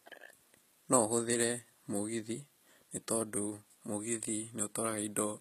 No ũhũthĩre mũgithi, nĩ tondũ mũgithi nĩ ũtwaraga indo